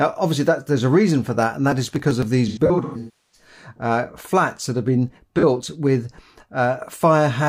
Now, obviously, that, there's a reason for that, and that is because of these buildings, these uh, flats that have been built with uh, fire